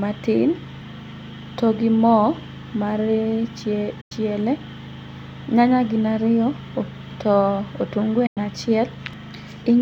matin to gi moo mar chiele. Nyanya gin ariyo to otungu achiel